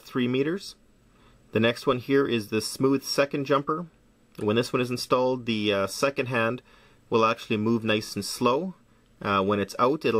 3 meters. The next one here is the smooth second jumper. When this one is installed, the uh, second hand will actually move nice and slow. Uh, when it's out, it'll